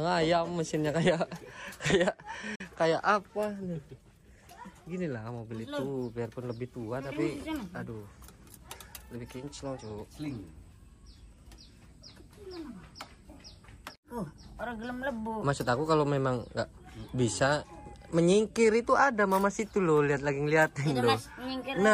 ayam mesinnya kayak kayak kayak apa gini lah mobil itu biarpun lebih tua tapi aduh lebih kinclong cuy. sling oh, orang gelem lebu. Maksud aku kalau memang nggak bisa menyingkir itu ada mama situ lo lihat lagi ngeliatin itu loh. Mas, nyingkir